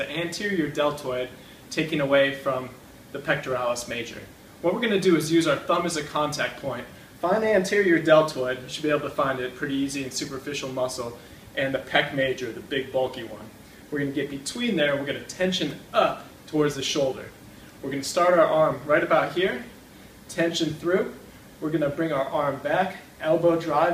the anterior deltoid taking away from the pectoralis major. What we're going to do is use our thumb as a contact point. Find the anterior deltoid, you should be able to find it pretty easy in superficial muscle, and the pec major, the big bulky one. We're going to get between there we're going to tension up towards the shoulder. We're going to start our arm right about here tension through. We're going to bring our arm back, elbow driving